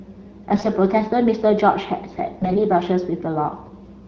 as a protester Mister George has had many brushes with the law